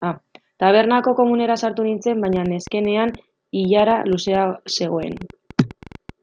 Tabernako komunera sartu nintzen baina neskenean ilara luzea zegoen.